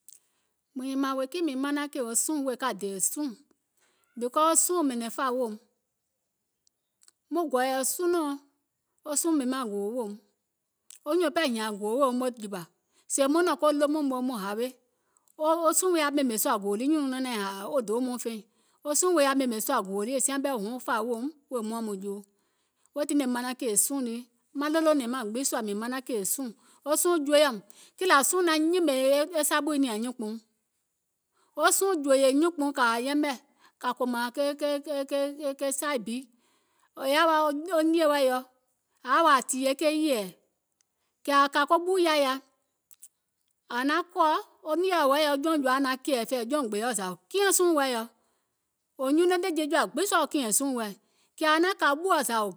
Mȧŋ nyìmȧŋ wèè kiìŋ mìŋ manaŋ kèè suùŋ, mìŋ manaŋ ka dè suùŋ, because wo suùŋ ɓɛ̀nɛ̀ŋ fȧa weèum, wo suùŋ ɓemȧŋ gòò weèum, mȧŋ gɔ̀ɔ̀yɛ̀ sunɔ̀ɔŋ, wo suùŋ ɓemȧŋ gòò weèum, wo nyùùŋ ɓɛɛ hìȧŋ gòò wèè woum jìwà, sèè maŋ nɔ̀ŋ ko lomùŋ moo maŋ hawe, wo suùŋ wii yaȧ ɓèmè sùȧ gòò lii nyùnɔ̀ɔŋ naiŋ hȧȧ wɔŋ door mɔɔ̀ŋ feìŋ wo suùŋ wii yaȧ ɓèmè sùȧ gòò lii, e siaŋ ɓɛɛ huŋ fȧ weèum wèè muȧŋ muŋ joo weè tiŋ ne manaŋ kèè suùŋ nii, maŋ ɗolònɛ̀ŋ maŋ gbiŋ sùȧ manaŋ kèè suùŋ, suùŋ joeyȧùm kìlȧ suùŋ naŋ nyìmɛ saɓù nìȧŋ nyuùnkpùuŋ, wo suùŋ jòèyè nyuùnkpùuŋ kȧa yɛmɛ̀, kȧ kòmȧŋ ke sai bi, è yaȧ wa wo nìe wɛɛ̀ yɔ, ȧŋ yaȧ wa ȧŋ tìyèe ke yɛ̀ɛ̀, kɛ̀ ȧ kȧ ko ɓù yaȧ ya, ȧŋ naŋ kɔ̀, wo nìeɔ̀ hɛ̀ɛ yɔ, wo jɔùŋ jɔ̀ȧa naŋ kɛ̀ɛ̀fɛ̀ɛ̀, jɔùŋ gbeeɔ̀ zȧ kiɛ̀ŋ suùŋ wɛɛ̀ yɔ, wò nyuno nɛ̀ŋje jɔa gbiŋ sɔɔ̀ wo kìɛ̀ŋ suùŋ wɛɛ̀, kɛ̀ ȧŋ naȧŋ kà ɓùɔ zȧ